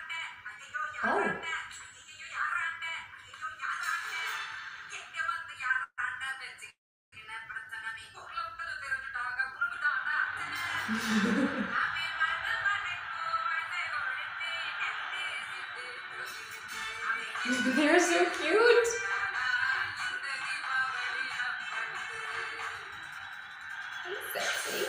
They're so cute. Sexy.